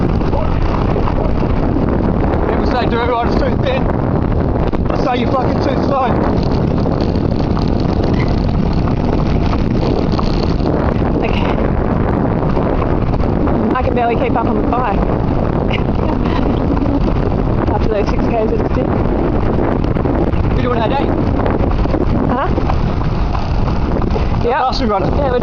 People say do it it's too thin. I say you're fucking too slow. Okay. I can barely keep up on the bike after those six k's at a stick. we are doing how day? yep. faster we running. Yeah, we're